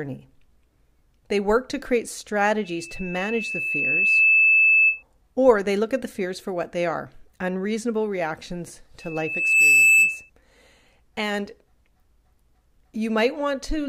journey. They work to create strategies to manage the fears, or they look at the fears for what they are unreasonable reactions to life experiences. And you might want to,